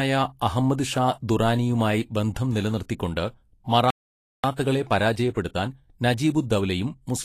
അഹമ്മദ് ഷാ ദുറാനിയുമായി ബന്ധം നിലനിർത്തിക്കൊണ്ട് മറാത്തകളെ പരാജയപ്പെടുത്താൻ നജീബുദ്ദൗലയും